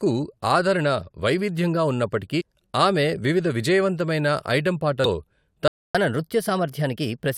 ఆదరణ వైవిధ్యంగా ఉన్నప్పటికీ, ఆమె వివిధ విజయవంతమైన ఐటం పాటల్లో తన నృత్య సామర్థ్యానికి